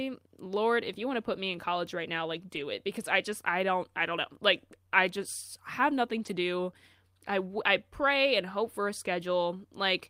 Lord, if you want to put me in college right now, like do it because I just I don't I don't know. Like I just have nothing to do. I I pray and hope for a schedule like